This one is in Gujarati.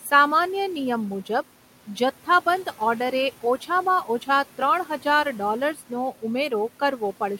સામાન્ય નિયમ મુજબ, જથ્થાબંધ ઓર્ડરે ઓછામાં ઓછા ત્રણ હજાર ડૉલર્સનો ઉમેરો કરવો પડશે.